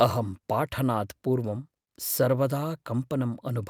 अहं पाठनात्पूर्वं सर्वदा कम्पनम्